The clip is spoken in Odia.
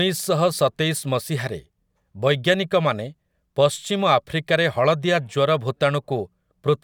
ଉଣେଇଶଶହ ସତେଇଶ ମସିହାରେ ବୈଜ୍ଞାନିକମାନେ ପଶ୍ଚିମ ଆଫ୍ରିକାରେ ହଳଦିଆ ଜ୍ୱର ଭୂତାଣୁକୁ